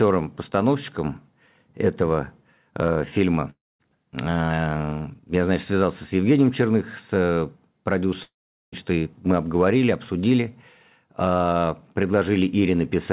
режиссером-постановщиком этого э, фильма. Э, я, значит, связался с Евгением Черных, с э, продюсером «Мечты». Мы обговорили, обсудили, э, предложили Ире написать